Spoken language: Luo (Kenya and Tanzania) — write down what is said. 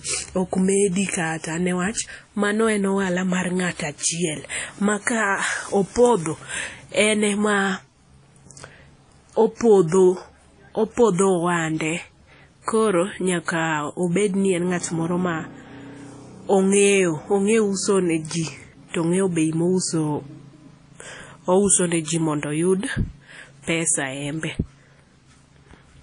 okmedi kata, newach mano en ohala mar ng'ato achiel. Ma ka opodho, ene ma opodho, opodho ohande. Koro nyaka obedni en ng'at moro ma ong'eyo, ong'eyo uso ne jii to ong'eyo bei mouso ne jii mondo oyud pesa embe.